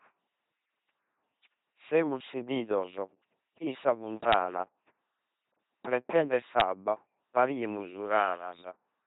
Semus sedidos, issa funtana pretendet s'abba, parimus ranas,